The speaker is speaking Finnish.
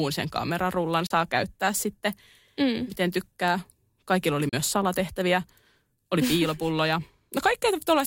sen kamerarullan saa käyttää sitten, mm. miten tykkää. Kaikilla oli myös salatehtäviä, oli piilopulloja no kaikkea tuollaista